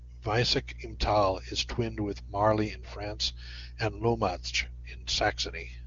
Weissach im Tal is twinned with Marly in France and Lommatzsch in Saxony.